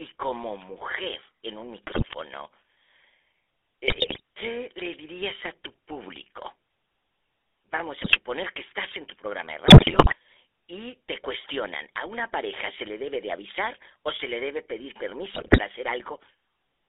y como mujer en un micrófono, eh, ¿qué le dirías a tu público? Vamos a suponer que estás en tu programa de radio y te cuestionan, ¿a una pareja se le debe de avisar o se le debe pedir permiso para hacer algo?